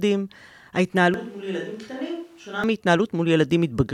ההתנהלות מול ילדים קטנים שונה מהתנהלות מול ילדים מתבגרים,